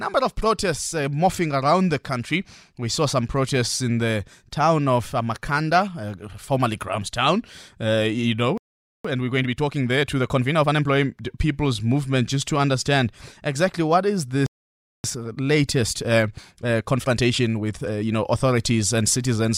number of protests uh, morphing around the country. We saw some protests in the town of Amakanda, uh, formerly Grahamstown, uh, you know, and we're going to be talking there to the convener of Unemployed People's Movement just to understand exactly what is this latest confrontation with, you know, authorities and citizens.